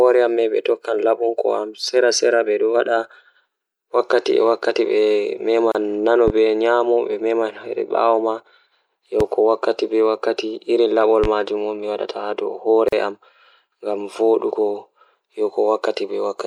Jokkondir hair ngal e sabu so tawii njiddaade style. Waawataa waɗtude hair ngal ngam holla toowde kaŋko, miɗo hokkondir gel walla mousse ngam fittaade. Jokkondir balɗe e sabu ko ɓuri sabu nguurndam ngal. Nde njiddaade hair ngal ngam sabu ko waawataa njiddaade